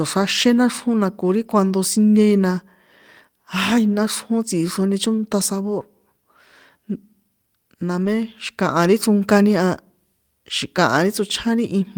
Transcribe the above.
tso̱xraxé náxrjón na ko ri cuando sinieni na, jaai náxrjón tsixroni chónṭa sabor, namé xi̱kaha ri chrónkani a, xi̱kaha ri tsochján ri